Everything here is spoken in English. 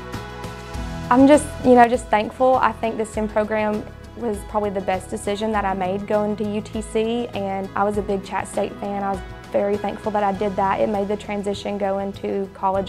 I'm just, you know, just thankful. I think the STEM program was probably the best decision that I made going to UTC and I was a big Chatt State fan. I was very thankful that I did that. It made the transition going to college